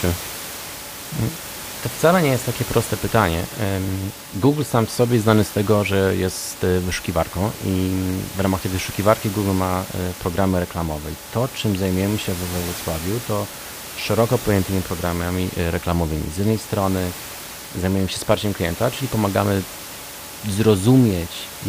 E, to wcale nie jest takie proste pytanie. Google sam w sobie znany z tego, że jest e, wyszukiwarką i w ramach tej wyszukiwarki Google ma e, programy reklamowe. I to, czym zajmujemy się we Wrocławiu, to szeroko pojętymi programami e, reklamowymi. Z jednej strony zajmujemy się wsparciem klienta, czyli pomagamy zrozumieć,